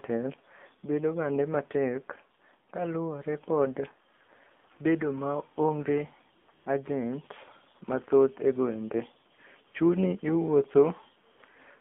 Airtel, bedo gande matek kaluwore kod bedo maonge ajent mathoth e gwenge. Chuni iwuotho